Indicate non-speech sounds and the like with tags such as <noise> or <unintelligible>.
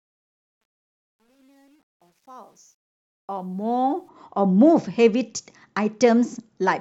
holding food linen or files or moll or move <unintelligible> items like